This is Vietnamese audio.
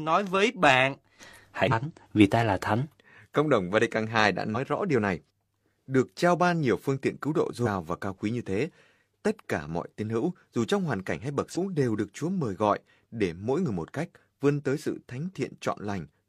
nói với bạn. Hãy thánh, vì ta là thánh. Công đồng Vatican II đã nói rõ điều này. Được trao ban nhiều phương tiện cứu độ dồi dào và cao quý như thế, tất cả mọi tín hữu, dù trong hoàn cảnh hay bậc cũng đều được Chúa mời gọi để mỗi người một cách vươn tới sự thánh thiện trọn lành